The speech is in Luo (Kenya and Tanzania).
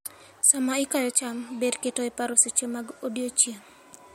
Sama ikayo cham, ber keto e paro seche mag odiechieng'.